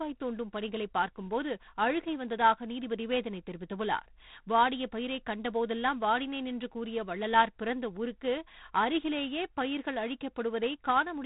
தோண்டும் பணிகளை பார்க்கும்போது அழுகை வந்ததாக நீதிபதி வேதனை தெரிவித்துள்ளார் வாடிய பயிரை கண்டபோதெல்லாம் வாடினேன் என்று கூறிய வள்ளலார் பிறந்த ஊருக்கு அருகிலேயே பயிர்கள் அழிக்கப்படுவதை காண காண